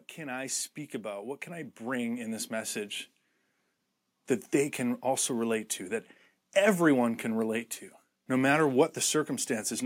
can I speak about? What can I bring in this message that they can also relate to, that everyone can relate to, no matter what the circumstances,